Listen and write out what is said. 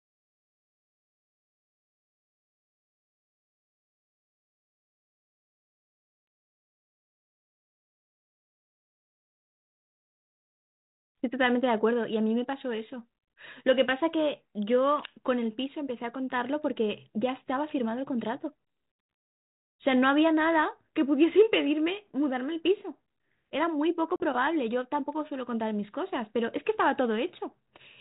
Estoy totalmente de acuerdo y a mí me pasó eso. Lo que pasa que yo con el piso empecé a contarlo porque ya estaba firmado el contrato. O sea, no había nada que pudiese impedirme mudarme al piso. Era muy poco probable. Yo tampoco suelo contar mis cosas, pero es que estaba todo hecho.